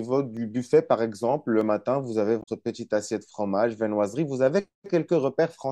niveau du buffet, par exemple, le matin, vous avez votre petite assiette fromage, viennoiserie. Vous avez quelques repères français